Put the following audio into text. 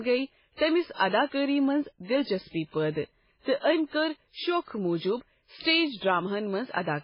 گٔیۍ تٔمِس اَداکٲری منٛز دِلچسپی پٲدٕ تہٕ أمۍ کٔر شوخہٕ موٗجوٗب سٹیج ڈرٛامہن منٛز